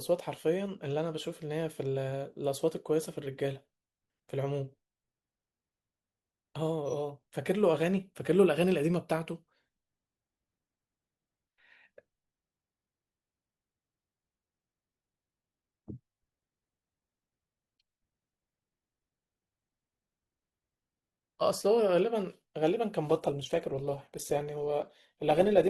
الاصوات حرفيا اللي انا بشوف ان هي في ال- الاصوات الكويسة في الرجالة في العموم اه اه فاكر له اغاني فاكر له الاغاني القديمه بتاعته اه اصل هو غالبا غالبا كان بطل مش فاكر والله بس يعني هو الاغاني القديمه